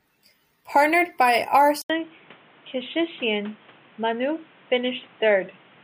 Partnered by Arsen Kishishian, Manou finished third.